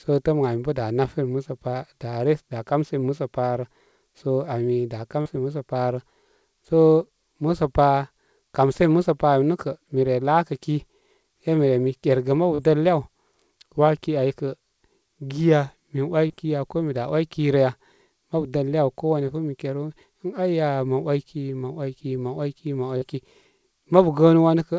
sə təəmən ami bə da nafimi musəpa da re da kamsimi musə parə sə ami da kamsimi musə parə sə musəpa, kamsimi musəpa ami nə kə mi re laaka ki sə mi re mi kergə mabu dəl iyə aw, waaki aykə giya, min way kiya komi da way ki rə ya mabu dəl iyə aw ko wan ya fú mi keru ən aya mən wayki, mən way ki, mən wayki, mən ewayki mabu gəənu wanu kə